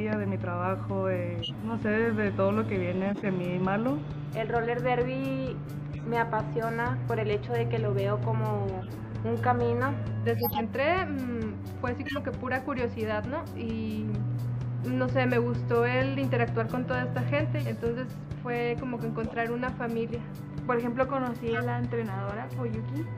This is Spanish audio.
de mi trabajo, no sé, de todo lo que viene hacia mí malo. El roller derby me apasiona por el hecho de que lo veo como un camino. Desde que entré mm, fue así como que pura curiosidad, ¿no? Y no sé, me gustó el interactuar con toda esta gente, entonces fue como que encontrar una familia. Por ejemplo, conocí la entrenadora Oyuki